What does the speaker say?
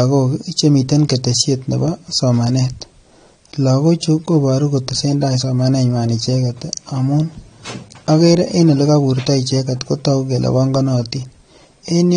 lokok ii chemiten ketesiyet nebo somanet, logochu koboruu kotesen taa somanenywan icheget amun ogere en ile koburto icheget kotogu kele pongonotin, en